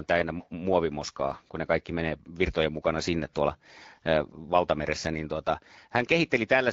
on täynnä muovimoskaa, kun ne kaikki menee virtojen mukana sinne tuolla valtameressä, niin tuota, hän kehitteli tällaisen